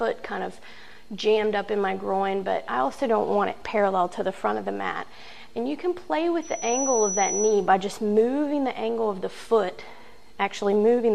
foot kind of jammed up in my groin, but I also don't want it parallel to the front of the mat. And you can play with the angle of that knee by just moving the angle of the foot, actually moving